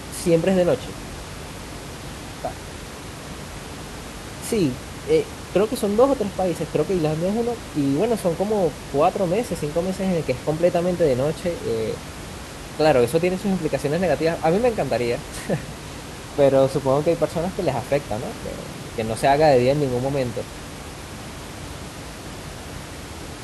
siempre es de noche. sea, Sí, eh, creo que son dos o tres países, creo que Islandia es uno, y bueno, son como cuatro meses, cinco meses en el que es completamente de noche. eh, claro, eso tiene sus implicaciones negativas. A mí me encantaría, pero supongo que hay personas que les afecta, ¿no? Que, que no se haga de día en ningún momento.